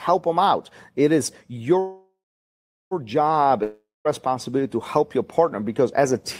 help them out. It is your job responsibility to help your partner because as a